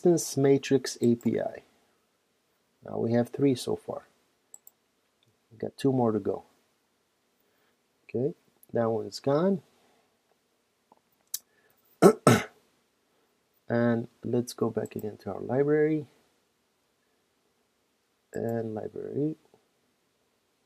distance matrix API now we have three so far we got two more to go okay that one is gone and let's go back again to our library and library